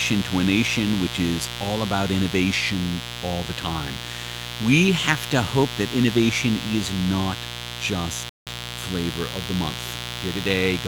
to a nation which is all about innovation all the time. We have to hope that innovation is not just flavor of the month here today,